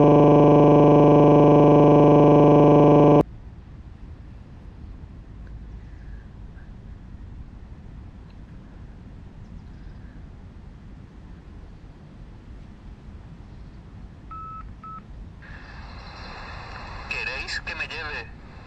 ¿Queréis que me lleve